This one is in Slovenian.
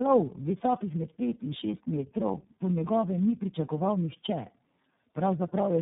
Valov, visokih med pet in šest metrov, po njegovem ni pričakoval nihče: 'Pravzaprav je